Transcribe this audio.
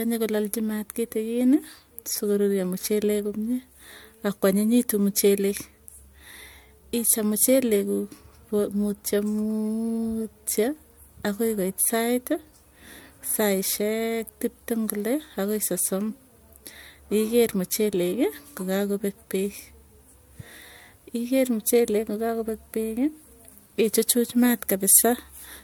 iganye kolalchi maat kitikini, sukoruryo muchelek komie. Ak kwanyinyitu muchelek ichopmuchelek kuuk. Ko mutyo muutyo akoi koit saiti saiyek tiptem kole akoi sosom iker mucheleki ngok kakopek peek, iker muchelek ngokakopek peeki, ichuchuch maat kapisa